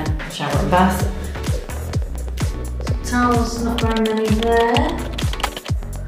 shower and bath. Towels, not very many there.